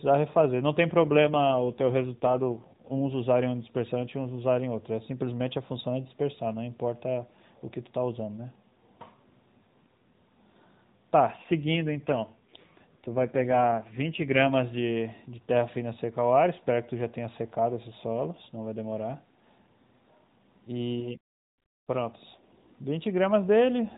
refazer. Não tem problema o teu resultado uns usarem um dispersante e uns usarem outro. É simplesmente a função é dispersar, não importa o que tu tá usando, né? Tá, seguindo então. Tu vai pegar 20 gramas de, de terra fina seca ao ar, espero que tu já tenha secado esse solo, senão vai demorar. E pronto. 20 gramas dele,